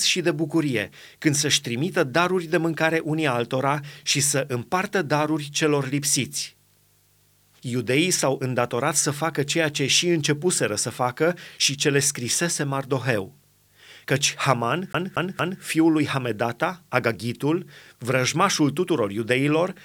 și de bucurie, când să-și trimită daruri de mâncare unii altora și să împartă daruri celor lipsiți. Iudeii s-au îndatorat să facă ceea ce și începuseră să facă și ce le scrisese Mardoheu – căci Haman, fiul lui Hamedata, Agagitul, vrăjmașul tuturor iudeilor,